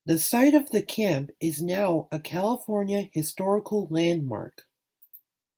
The site of the camp is now a California Historical Landmark.